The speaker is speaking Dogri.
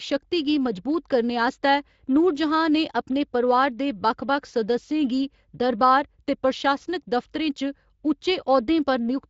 शक्ति गी मजबूत करने आस्तै, नूरजहाँ ने अपने परोआर दे बक्ख बक्ख सदस्यें गी दरबार ते प्रशासनिक दफ्तरें च उच्चे औह्‌दें पर नयुक्त